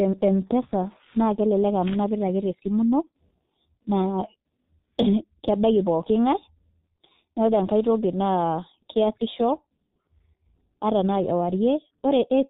ee Mpesa naa kelelek amu inapita ake tesimu ino, naa kebaiki pookingae, naa wore enkae toki naa keasisho ata enaa kewarie. Wore